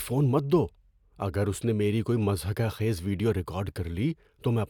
Phone مت دو۔ اگر اس نے میری کوئی مضحکہ خیز ویڈیو ریکارڈ کر لی تو میں